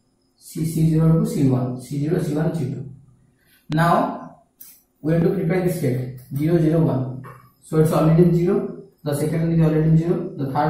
C0 to C1, C0, C1, C2. Now we have to prepare the state 0, 0, 1. So it's already in 0, the second is already in 0, the third